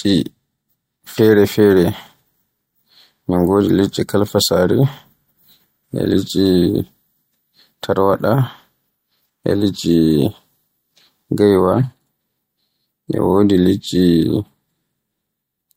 fere-fere min godi liɗɗi karfasaare, e liɗɗi tarwaɗa e liɗɗi gaiwa e liɗɗi